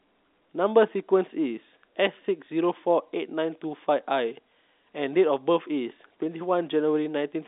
number sequence is S six zero four eight nine two five I and date of birth is twenty one January nineteen